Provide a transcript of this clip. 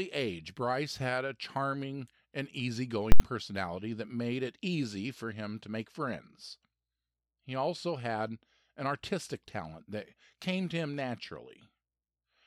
age, Bryce had a charming and easygoing personality that made it easy for him to make friends. He also had an artistic talent that came to him naturally.